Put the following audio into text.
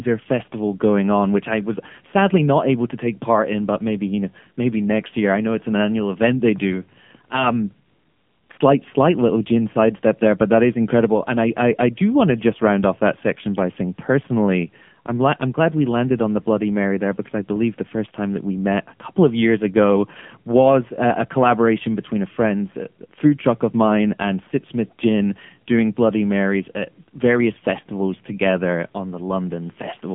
festival going on, which I was sadly not able to take part in, but maybe you know maybe next year. I know it's an annual event they do. Um, slight, slight little gin sidestep there, but that is incredible. And I, I, I do want to just round off that section by saying personally, I'm, la- I'm glad we landed on the Bloody Mary there because I believe the first time that we met a couple of years ago was a, a collaboration between a friend's a food truck of mine and Sipsmith Gin doing Bloody Marys at various festivals together on the London festival